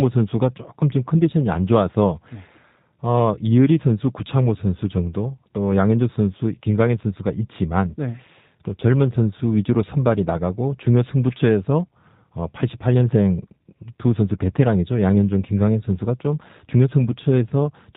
선수가 조금 좀 컨디션이 안 좋아서 네. 어, 이유리 선수, 구창모 선수 정도, 또 양현종 선수, 김강인 선수가 있지만 네. 좀 젊은 선수 위주로 선발이 나가고 중요 승부처에서 어, 88년생 두 선수 베테랑이죠. 양현종, 김강현 선수가 좀 중요 승부처에서